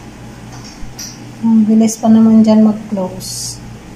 Ang bilis pa naman dyan mag-close.